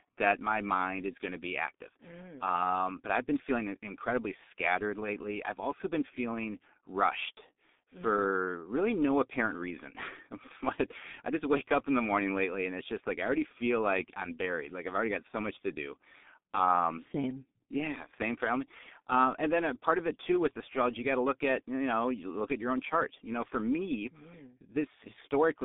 that my mind is going to be active. Mm. Um, but I've been feeling incredibly scattered lately. I've also been feeling rushed for mm-hmm. really no apparent reason. but I just wake up in the morning lately and it's just like I already feel like I'm buried. Like I've already got so much to do. Um, same. Yeah, same for Almy. Um, and then a part of it too with astrology, you got to look at you know you look at your own chart. You know, for me, mm. this historically